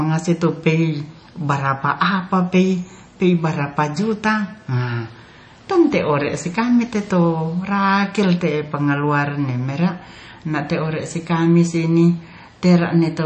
mangase tu pei barapa apa pei pei baraoa juta tung te ore seka no teto rakel te'e pengeluaran ne mera na te ore sekami sini tera ne